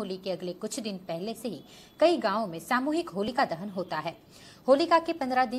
होली के अगले कुछ दिन पहले से ही कई गाँव में सामूहिक होलिका दहन होता है होलिका के पंद्रह